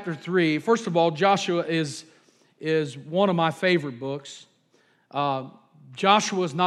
3. First of all, Joshua is, is one of my favorite books. Uh, Joshua is not